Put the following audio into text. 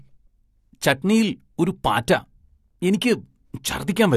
ചട്ണിയില്‍ ഒരു പാറ്റ, എനിക്ക് ഛര്‍ദ്ദിക്കാന്‍